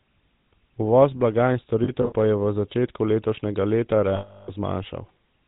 Uvoz blaga in storitev pa se je v začetku letošnjega leta zmanjšal.